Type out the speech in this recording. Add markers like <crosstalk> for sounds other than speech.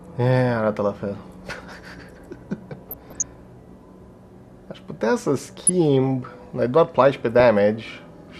E, arată la fel. <laughs> Aș putea să schimb... dar doar 14 damage și